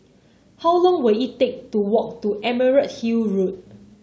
how long will it take to walk to Emerald Hill Road